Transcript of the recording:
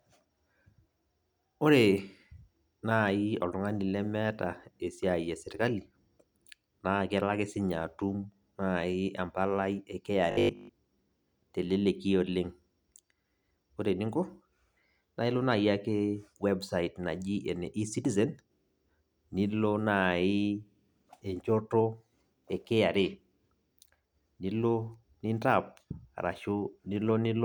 Ore naai oltung'ani lemeeta esiai esirkali naa kelo ake naaji sininye atum empalai e KRA teleleki oleng ore eninko naa ilo naaji ake website naji ene ezitizen e KRA nilo nilo